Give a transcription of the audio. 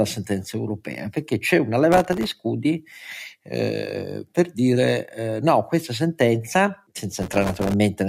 sentenza europea, perché c'è una levata di scudi eh, per dire eh, no, questa sentenza, senza entrare naturalmente